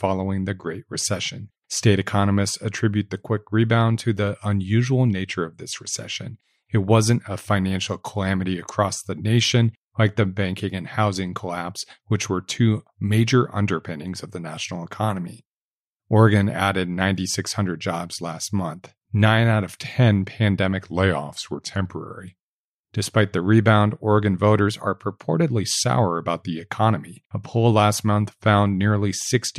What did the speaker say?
following the Great Recession. State economists attribute the quick rebound to the unusual nature of this recession. It wasn't a financial calamity across the nation like the banking and housing collapse, which were two major underpinnings of the national economy. Oregon added 9,600 jobs last month. Nine out of 10 pandemic layoffs were temporary. Despite the rebound, Oregon voters are purportedly sour about the economy. A poll last month found nearly